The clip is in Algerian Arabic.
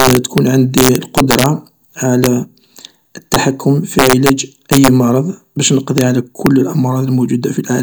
تكون عندي القدرة على التحكم في علاج أي مرض باش نقضي على كل الأمراض الموجودة في العالم